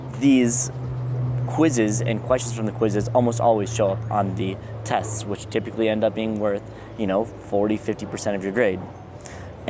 these quizzes and questions from the quizzes almost always show up on the tests, which typically end up being worth, you know, 40, 50% of your grade.